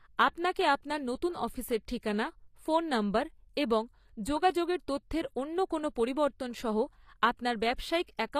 আপনাকে আপনার নতুন অফিসের ঠিকানা, ফোন নম্বর এবং যোগাযোগের তথ্যের অন্য কোনও পরিবর্তন সহ আপনার ব্যবসায়িক